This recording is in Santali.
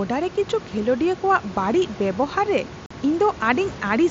ᱜᱚᱰᱟᱨᱮ ᱠᱤᱪᱷᱩ ᱠᱷᱮᱞᱳᱰᱤᱭᱟᱹ ᱠᱚᱣᱟᱜ ᱵᱟᱹᱲᱤᱡ ᱵᱮᱵᱚᱦᱟᱨ ᱨᱮ ᱤᱧ ᱫᱚ ᱟᱹᱰᱤᱧ ᱟᱹᱲᱤᱥ